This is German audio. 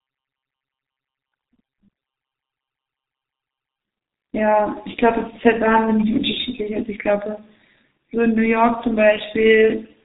Ja, ich glaube, es ist halt wahnsinnig unterschiedlich. Also ich glaube, so in New York zum Beispiel